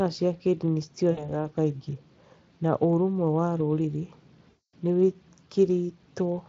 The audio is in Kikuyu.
cia kĩĩndini citionekaga kaingĩ, na ũrũmwe wa rũrĩrĩ nĩ wĩkĩrĩtwo